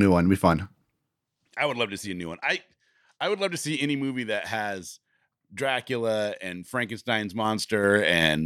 new one. It'd be fun. I would love to see a new one. I I would love to see any movie that has Dracula and Frankenstein's monster and